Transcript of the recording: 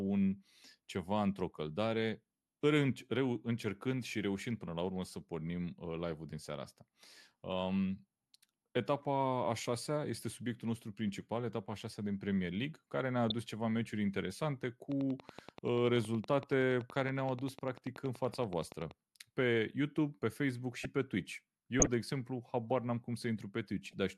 un ceva într-o căldare încercând și reușind până la urmă să pornim uh, live-ul din seara asta. Um, etapa a șasea este subiectul nostru principal, etapa a șasea din Premier League, care ne-a adus ceva meciuri interesante cu uh, rezultate care ne-au adus practic în fața voastră. Pe YouTube, pe Facebook și pe Twitch. Eu, de exemplu, habar n-am cum să intru pe Twitch, dar știu